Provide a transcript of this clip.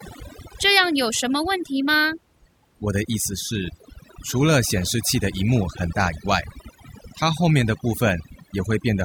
这样有什么问题吗？我的意思是，除了显示器的一幕很大以外，它后面的部分也会变得